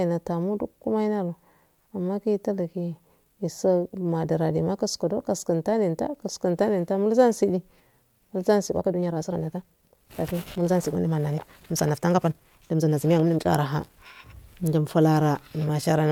nata gumalu amkei taye isau madra lema koskro kuskutaninta kuskutaninta mulzansi ni mulkasini duniya rowa sura niga umsa nastana fal mdum fulara masha